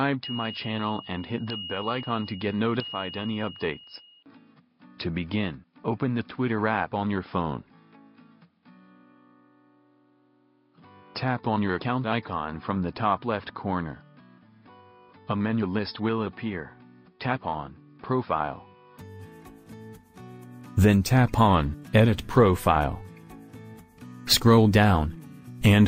to my channel and hit the bell icon to get notified any updates. To begin, open the Twitter app on your phone. Tap on your account icon from the top left corner. A menu list will appear. Tap on Profile. Then tap on Edit Profile. Scroll down and